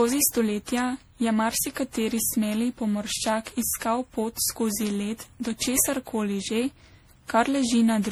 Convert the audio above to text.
stoletja je marsikateri smeli pomorščak iskal pot skozi led do česar koli že, kar leži na